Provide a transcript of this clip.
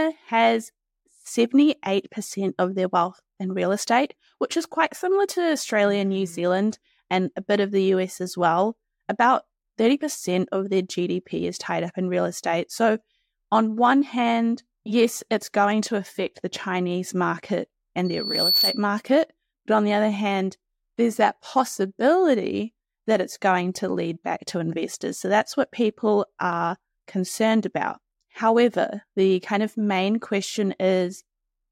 has 78% of their wealth in real estate, which is quite similar to Australia, New mm. Zealand, and a bit of the US as well. About 30% of their GDP is tied up in real estate. So, on one hand, yes, it's going to affect the Chinese market and their real estate market. But on the other hand, there's that possibility that it's going to lead back to investors. So that's what people are concerned about. However, the kind of main question is